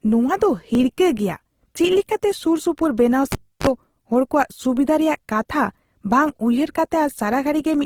ᱱᱚᱶᱟ ᱫᱚ ᱦᱤᱨᱠᱟᱹ ᱜᱮᱭᱟ ᱪᱮᱫ ᱞᱮᱠᱟᱛᱮ ᱥᱩᱨᱥᱩᱯᱩᱨ ᱵᱮᱱᱟᱣ ᱫᱚ ᱦᱚᱲ ᱠᱚᱣᱟᱜ ᱥᱩᱵᱤᱫᱷᱟ ᱨᱮᱭᱟᱜ ᱠᱟᱛᱷᱟ ᱵᱟᱝ ᱩᱭᱦᱟᱹᱨ ᱠᱟᱛᱮ ᱟᱨ ᱥᱟᱨᱟᱜᱷᱟᱹᱲᱤ ᱜᱮ